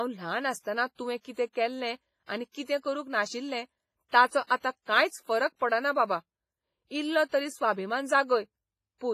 ल्हान आसतना तुवें कितें केल्लें आनी कितें करूंक नाशिल्लें ताचो आतां कांयच फरक पडना, बाबा. इल्लो तरी स्वाभिमान जागय! पूत